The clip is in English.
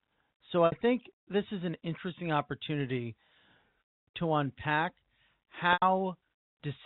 So I think this is an interesting opportunity to unpack how